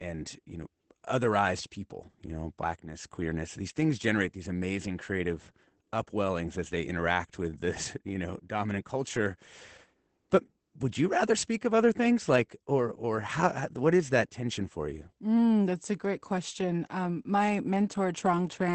and, you know, otherized people, you know, blackness, queerness. These things generate these amazing creative upwellings as they interact with this, you know, dominant culture. But would you rather speak of other things like or or how what is that tension for you? Mm, that's a great question. Um, my mentor Truong Tran,